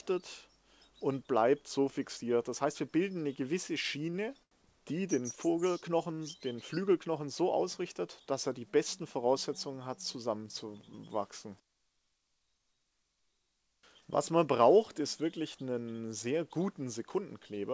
und bleibt so fixiert. Das heißt, wir bilden eine gewisse Schiene, die den Vogelknochen, den Flügelknochen so ausrichtet, dass er die besten Voraussetzungen hat, zusammenzuwachsen. Was man braucht, ist wirklich einen sehr guten Sekundenkleber.